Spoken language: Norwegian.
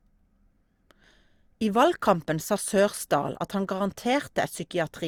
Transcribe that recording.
I valgkampen sa Sørsdahl at han garanterte et psykiatribygg.